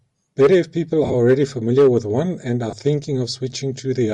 better if people are already familiar with one and are thinking of switching to the